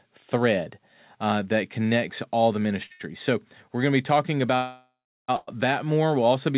thread. Uh, that connects all the ministries. So, we're going to be talking about that more. We'll also be